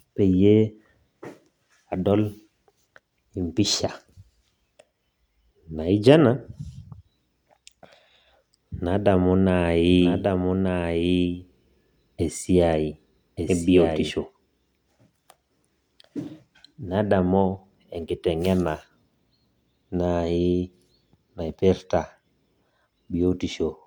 peyie adol empisha naija ena, nadamu nai esiai ebiotisho. Nadamu enkiteng'ena nai naipirta biotisho